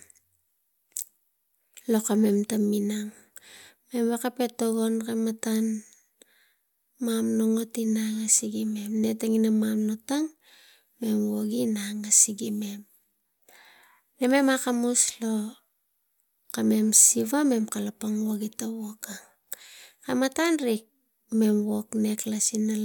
lo kamem tang minang. Mem veko po tokon kamatan mamana ot ina pisingim mem otang mem wogi nga sigi mem. Na mem akamus wo kamem siva kipang wo gi tavok, kamatan mem